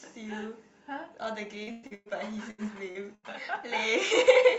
!huh!